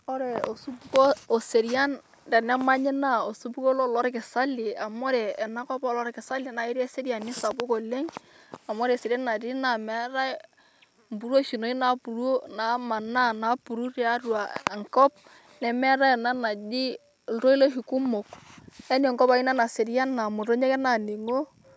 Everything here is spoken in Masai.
Ore osupukuo oserian tenemanyi naa osupukuo loloorkisalie amu ore ena kop olorkisalie naa ketii eseriani sapuk oleng' amu ore eseriani natii naa meetae empuruoshi enoshi naapuru nemanaa napuru tiatua Enkop nemeetae ena naji iltoloishi kumok, Yani Enkop ena Naserian naa imotonyi ake naa ning'o